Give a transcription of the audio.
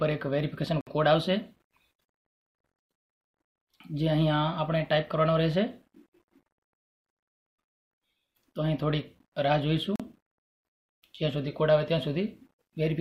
ઉપર એક verification code આવશે જે અહીંયા આપણે ટાઈપ કરવાનો રહેશે તો અહીં થોડી રાહ જોઈશું જ્યાં સુધી કોડ આવે ત્યાં સુધી